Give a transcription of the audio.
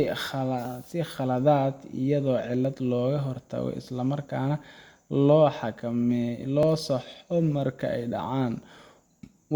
khaladaad iyo cilado looga hortago isla markaana loo saxo marka ay dhacaan.